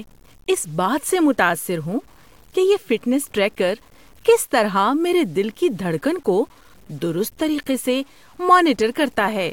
اس بات سے متاثر ہوں کہ یہ فٹنس ٹریکر کس طرح میرے دل کی دھڑکن کو درست طریقے سے مانیٹر کرتا ہے۔